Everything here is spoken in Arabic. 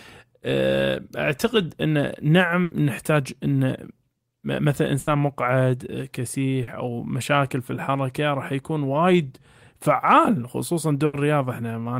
آه، اعتقد ان نعم نحتاج ان مثلا انسان مقعد آه، كسيح او مشاكل في الحركه راح يكون وايد فعال خصوصا دور الرياضه احنا ما